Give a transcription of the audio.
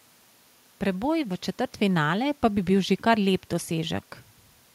Preboj v četrtfinale pa bi bil že kar lep dosežek.